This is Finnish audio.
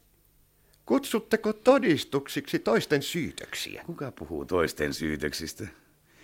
Kutsutteko todistuksiksi toisten syytöksiä? Kuka puhuu toisten syytöksistä?